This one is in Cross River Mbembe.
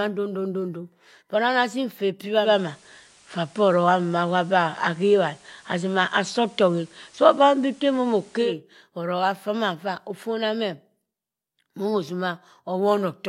mando doh doh doh phe rang azim feh piwa moth uah poh rowa uah hawah azima saldowk eh obang be feh moh moh kehreh orolg faman uah ofonah meh moh zimg oworiohtohk